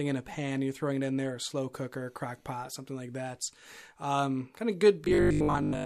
in a pan, you're throwing it in there, a slow cooker, crock pot, something like that. Um, kind of good beers you wanna